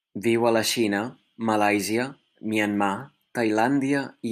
Viu a la Xina, Malàisia, Myanmar, Tailàndia